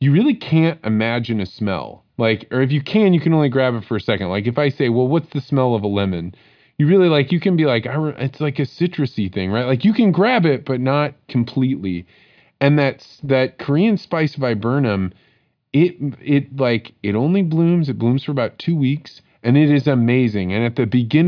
you really can't imagine a smell. Like, or if you can, you can only grab it for a second. Like, if I say, well, what's the smell of a lemon? You really like, you can be like, re- it's like a citrusy thing, right? Like, you can grab it, but not completely. And that's that Korean spice viburnum, it, it like, it only blooms, it blooms for about two weeks, and it is amazing. And at the beginning,